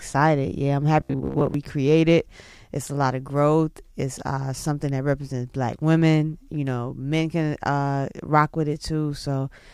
excited. Yeah, I'm happy with what we created. It's a lot of growth. It's uh, something that represents black women. You know, men can uh, rock with it too. So